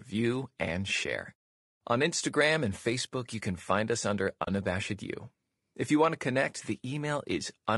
review, and share. On Instagram and Facebook, you can find us under Unabashed You. If you want to connect, the email is